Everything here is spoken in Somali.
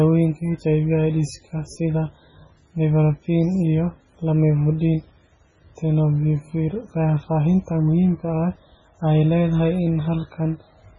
daawooyinka HIV/AIDS-ka sida Nevirapine iyo lamivudine tenofovir. Faahfaahinta muhiimka ah ee ay tahay in halkan